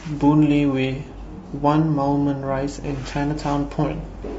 Boon Lay Way one Moulmein Rise and Chinatown Point